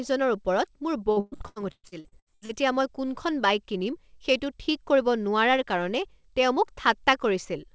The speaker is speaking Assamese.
দোকানীজনৰ ওপৰত মোৰ বহুত খং উঠিছিল যেতিয়া মই কোনখন বাইক কিনিম সেইটো ঠিক কৰিব নোৱাৰাৰ কাৰণে তেওঁ মোক ঠাট্টা কৰিছিল।